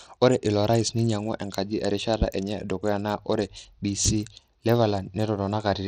Ore ilo rais neinyangua enkaji erishata enye edukuya na ore Bi C leveland netotona